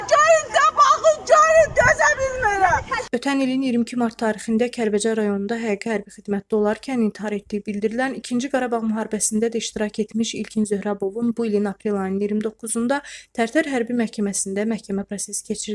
Ötən ilin 22 mart tarixində Kəlbəcər rayonunda həqiqi hərbi xidmətdə olarkən intihar etdiyi bildirilən 2-ci Qarabağ müharibəsində də iştirak etmiş İlkin Zöhrabovun bu ilin aprel ayının 29-da Tərtər hərbi məhkəməsində məhkəmə prosesi keçirilib.